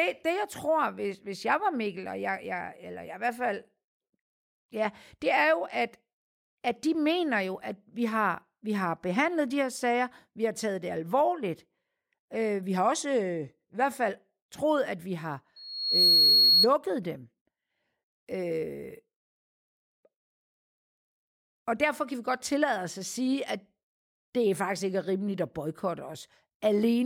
det jeg tror, hvis, hvis jeg var Mikkel, og jeg, jeg, eller jeg i hvert fald, ja, det er jo, at, at de mener jo, at vi har, vi har behandlet de her sager, vi har taget det alvorligt, Øh, vi har også øh, i hvert fald troet, at vi har øh, lukket dem. Øh, og derfor kan vi godt tillade os at sige, at det er faktisk ikke rimeligt at boykotte os, alene